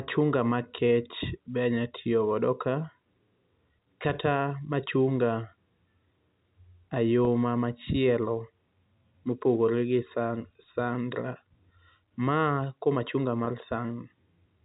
Machunga makech be anyalo tiyo godo ka. Kata machunga ayoma machielo mopodore gi sa sandra. Ma machunga mar sa sangla.